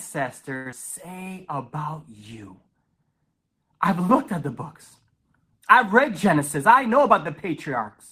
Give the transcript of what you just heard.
ancestors say about you. I've looked at the books. I've read Genesis. I know about the patriarchs.